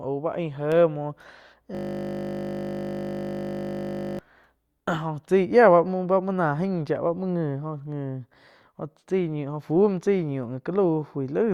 auh báh ain éi, ain jo tsái yia bá muo náh ain chá bá muo ngi jo ngi tsai ñio jóh bu noh chai ñio ngi ca lau fui lai